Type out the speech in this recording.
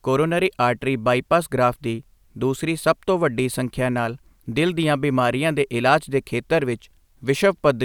coronary artery bypass graft ਦੀ ਦੂਸਰੀ ਸਭ ਤੋਂ ਵੱਡੀ ਸੰਖਿਆ ਨਾਲ ਦਿਲ ਦੀਆਂ ਬਿਮਾਰੀਆਂ ਦੇ ਇਲਾਜ ਦੇ ਖ਼ੇਤਰ ਵਿੱਚ ਵਿਸ਼ਵ ਪੱਧਰੀ